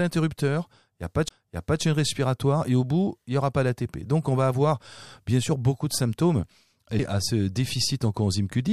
d'interrupteur, il n'y a pas de chaîne respiratoire, et au bout, il n'y aura pas d'ATP. Donc on va avoir, bien sûr, beaucoup de symptômes liés à ce déficit en coenzyme Q10